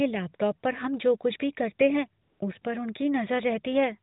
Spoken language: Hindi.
लैपटॉप पर हम जो कुछ भी करते हैं, उस पर उनकी नज़र रहती है।